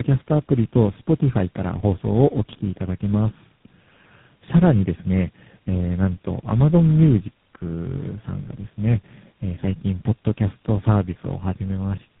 キャストアプリと Spotify から放送をお聞きいただけますさらにですね、えー、なんと Amazon Music さんがですね、えー、最近ポッドキャストサービスを始めまし